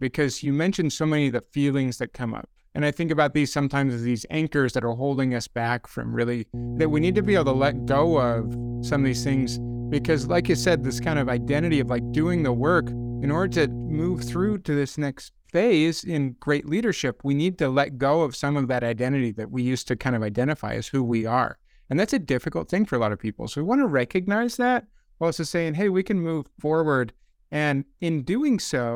because you mentioned so many of the feelings that come up. And I think about these sometimes as these anchors that are holding us back from really that we need to be able to let go of some of these things because like you said this kind of identity of like doing the work in order to move through to this next phase in great leadership, we need to let go of some of that identity that we used to kind of identify as who we are. And that's a difficult thing for a lot of people. So we want to recognize that also saying, hey, we can move forward. And in doing so,